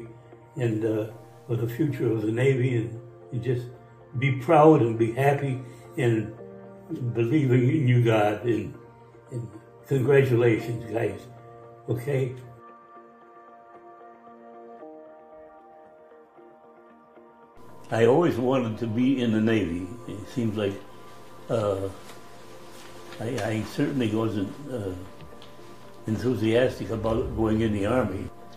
and for the future of the Navy, and, just be proud and be happy and believing in you, God, and, and congratulations, guys. Okay? I always wanted to be in the Navy. It seems like uh, I, I, certainly wasn't uh, enthusiastic about going in the Army.